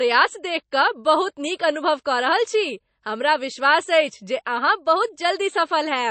प्रयास देखि कऽ बहुत नीक अनुभव कऽ रहल छी, हमरा विश्वास अछि जे अहाँ बहुत जल्दी सफल होयब।